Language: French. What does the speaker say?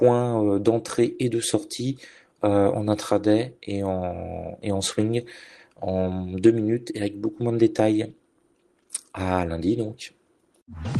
points euh, d'entrée et de sortie en intraday et en, et en swing en deux minutes et avec beaucoup moins de détails. À lundi donc.